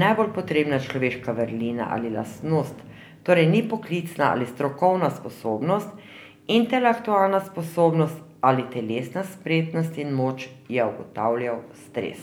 najbolj potrebna človeška vrlina ali lastnost torej ni poklicna ali strokovna sposobnost, intelektualna sposobnost ali telesna spretnost in moč, je ugotavljal Stres.